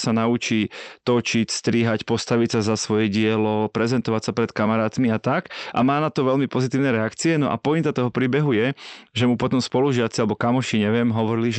sa naučí točiť, strihať, postaviť sa za svoje dielo, prezentovať sa pred kamarátmi a tak a má na to veľmi pozitívne reakcie. No a pointa toho príbehu je, že mu potom spolužiaci alebo kamoši, neviem, hovorili,